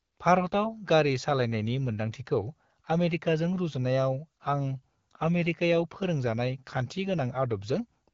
भारताव गारि सालायनायनि मोन्दांथिखौ आमेरिकाजों रुजुनायाव, आं आमेरिकायाव फोरोंजानाय खान्थि गोनां आदबजों